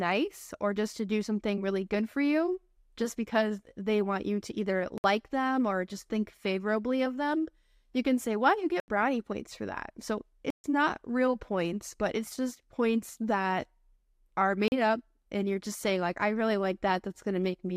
nice or just to do something really good for you, just because they want you to either like them or just think favorably of them, you can say, well, you get brownie points for that. So it's not real points, but it's just points that are made up. And you're just saying, like, I really like that. That's going to make